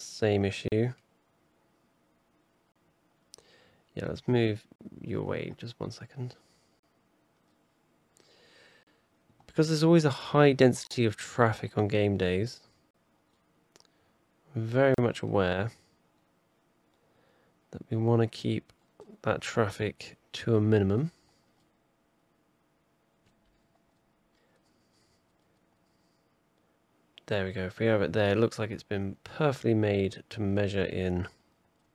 same issue. Yeah, let's move you away just one second. Because there's always a high density of traffic on game days, I'm very much aware that we want to keep that traffic to a minimum. There we go, if we have it there, it looks like it's been perfectly made to measure in